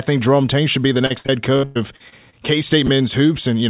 think Jerome Tang should be the next head coach of K State men's hoops, and you